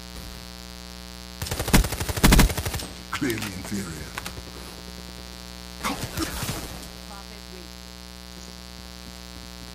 Clearly inferior. Profit wasted.